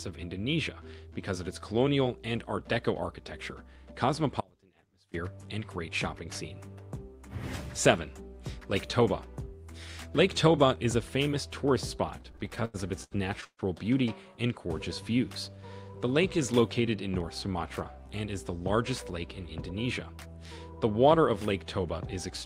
of Indonesia because of its colonial and Art Deco architecture, cosmopolitan atmosphere, and great shopping scene. 7. Lake Toba Lake Toba is a famous tourist spot because of its natural beauty and gorgeous views. The lake is located in North Sumatra and is the largest lake in Indonesia. The water of Lake Toba is